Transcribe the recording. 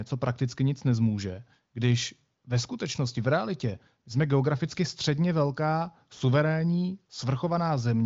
co prakticky nic nezmůže, když ve skutečnosti, v realitě, jsme geograficky středně velká, suverénní, svrchovaná